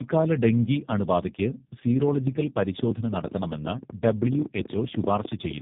മുൻകാല ഡെങ്കി അണുബാധയ്ക്ക് സീറോളജിക്കൽ പരിശോധന നടത്തണമെന്ന് ഡബ്ള്യുഎച്ച്ഒ ശുപാർശ ചെയ്യുന്നു.